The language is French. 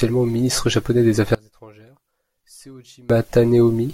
au ministre japonais des Affaires étrangères, Soejima Taneomi,